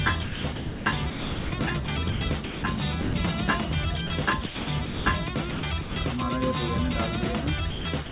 दो दो मैंने डाल दिए